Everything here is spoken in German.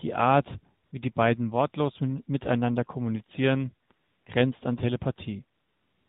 Die Art, wie die beiden wortlos miteinander kommunizieren, grenzt an Telepathie.